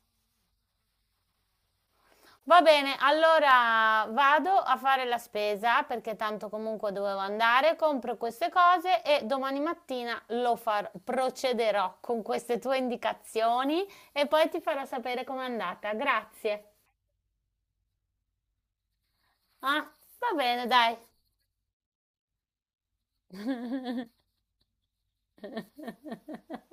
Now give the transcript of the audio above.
Va bene, allora vado a fare la spesa perché tanto comunque dovevo andare, compro queste cose e domani mattina lo farò, procederò con queste tue indicazioni e poi ti farò sapere com'è andata. Grazie. Ah, va bene, dai.